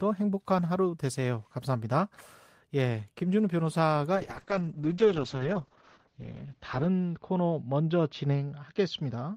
행복한 하루 되세요. 감사합니다. 예, 김준우 변호사가 약간 늦어져서요. 예, 다른 코너 먼저 진행하겠습니다.